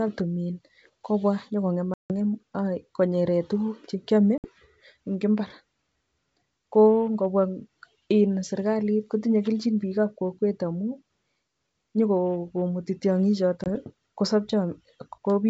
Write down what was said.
ab tumin kobwa nyuko ngemak ngem ak ko nyeree tukuuk che kiame eng imbar ko ngobwa serikalit ko tinyei kelchin biik ab kokwet amuu nyukomutii tianyik chotok kosobcho ko